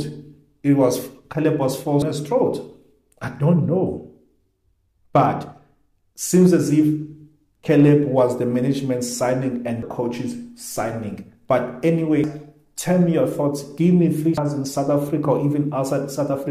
It was Caleb was forced Zwane's throat. I don't know. But seems as if Caleb was the management signing and coaches signing. But anyway, guys, tell me your thoughts. Give me three strikers in South Africa or even outside South